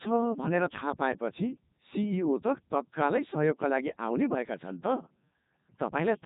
छ भनेर थाहा पाएपछि सिइओ त तत्कालै सहयोगका लागि आउने भएका छन् त! तपाईँलाई